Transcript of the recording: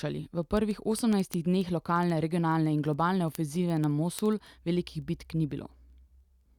v prvih osemnajstih dneh lokalne, regionalne in globalne ofenzive na Mosul velikih bitk ni bilo.